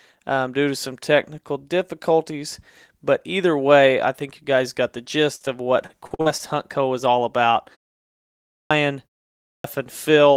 um, due to some technical difficulties. But either way, I think you guys got the gist of what Quest Hunt Co. is all about. Brian, Jeff, and Phil